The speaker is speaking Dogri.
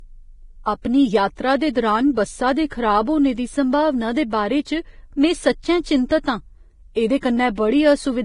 अपनी यात्रा दे दुरान बस्सा दे खराब होने दी संभावना दे बारे च में सच्चैं चिंतत आं, एह्दे कन्नै बड़ी असुविधा